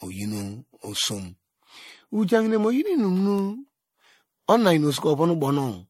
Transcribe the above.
osom, ojahine oyien inum nu onuyen oso ka ovuno obaw nu